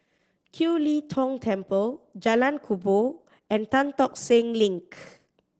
Kiew Lee Tong Temple Jalan Kubor and Tan Tock Seng Link